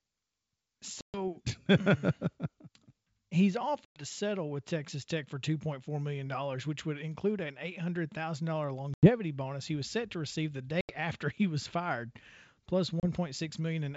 So he's offered settle with Texas Tech for $2.4 million, which would include an $800,000 longevity bonus he was set to receive the day after he was fired, $1.6 in